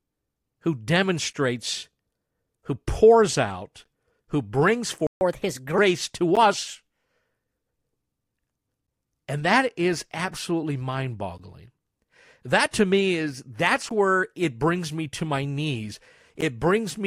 who demonstrates, who pours out, who brings forth his grace to us. And that is absolutely mind boggling. That to me is, that's where it brings me to my knees. It brings